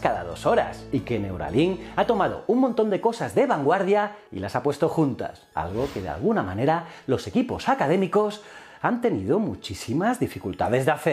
cada dos horas y que Neuralink ha tomado un montón de cosas de vanguardia y las ha puesto juntas, algo que de alguna manera los equipos académicos han tenido muchísimas dificultades de